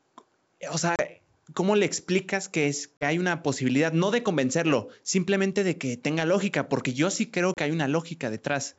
O sea, ¿cómo le explicas que es que hay una posibilidad no de convencerlo, simplemente de que tenga lógica? Porque yo sí creo que hay una lógica detrás.